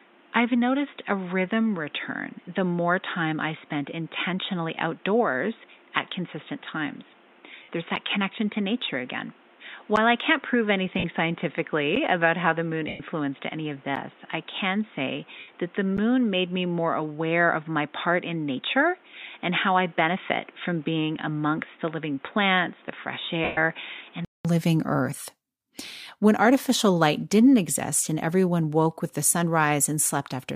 I've noticed a rhythm return the more time I spent intentionally outdoors at consistent times. There's that connection to nature again. While I can't prove anything scientifically about how the moon influenced any of this, I can say that the moon made me more aware of my part in nature and how I benefit from being amongst the living plants, the fresh air, and the living earth. When artificial light didn't exist and everyone woke with the sunrise and slept after